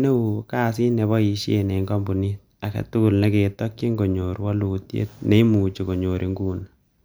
neu, kasit nemoboisie en komponit, agetugul ketokyin konyor woolutiet neimuche konyor inguni.